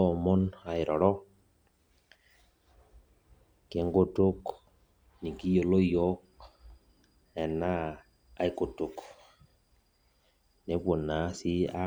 omon airoro, kenkutuk nikiyiolo yiok, enaa aikutuk. Nepuo naa si